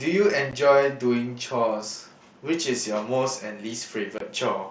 do you enjoy doing chores which is your most and least favourite chore